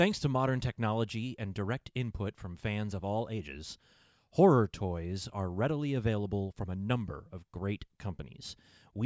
Thanks to modern technology and direct input from fans of all ages, Horror toys are readily available from a number of great companies. We